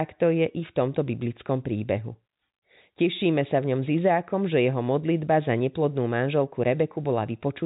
Takto je i v tomto biblickom príbehu. Tešíme sa v ňom s Izákom, že jeho modlitba za neplodnú manželku Rebeku bola vypočutá